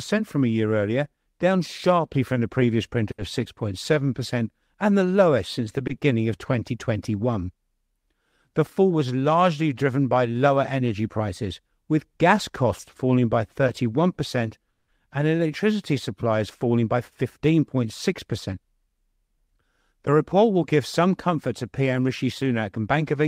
from a year earlier, down sharply from the previous print of 6.7% and the lowest since the beginning of 2021. The fall was largely driven by lower energy prices, with gas costs falling by 31% and electricity supplies falling by 15.6%. The report will give some comfort to PM Rishi Sunak and Bank of